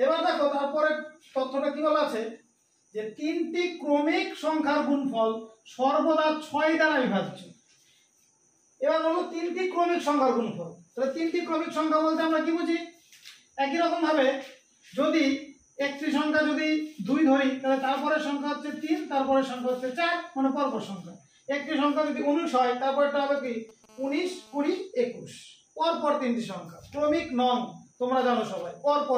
এবার দেখো তারপরে তথ্যটা কি বলা আছে যে তিনটি ক্রমিক সংখ্যার গুণফল সর্বদা ছয় দ্বারা বিভাজ্য এবার বলো তিনটি ক্রমিক সংখ্যার গুণফল তাহলে তিনটি ক্রমিক সংখ্যা বলতে আমরা কি বুঝি একই রকমভাবে যদি একটি সংখ্যা যদি দুই ধরি তাহলে তারপরের সংখ্যা হচ্ছে তিন তারপরের সংখ্যা হচ্ছে চার মানে পরপর সংখ্যা একটি সংখ্যা যদি উনিশ হয় তারপরটা হবে কি উনিশ কুড়ি একুশ পরপর তিনটি সংখ্যা ক্রমিক নং তোমরা জানো সবাই পরপর